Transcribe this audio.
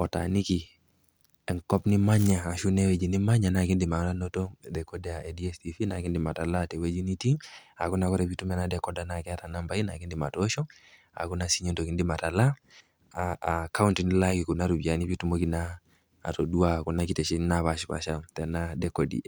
otaaniki enkop nimanya anaa ewueji nimanya naa indim ainoto decoda e DSTV naa indim atalaa tewueji nitii aaku ore ena decoda naa eata inambai naa inim atoosho aaku naa siininye entoki nindim atalaa, a akaunt nilaaki kuna rupian piitumoki naa atodua kuna kitesheni naapaashipaasha tena decoda